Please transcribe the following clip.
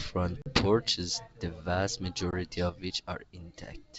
front porches, the vast majority of which are intact.